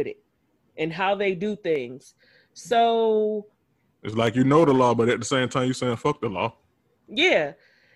it and how they do things so it's like you know the law but at the same time you're saying fuck the law yeah